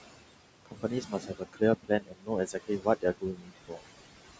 companies must have a clear plan and know exactly what they are going in for